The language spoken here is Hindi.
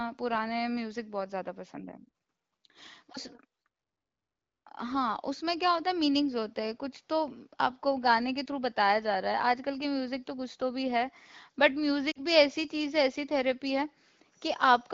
पुराने म्यूजिक बहुत ज्यादा पसंद है उस हाँ उसमें क्या होता है मीनिंग्स होते हैं कुछ तो आपको गाने के थ्रू बताया जा रहा है आजकल के म्यूजिक तो कुछ तो भी है बट म्यूजिक भी ऐसी चीज है ऐसी थेरेपी है कि आपका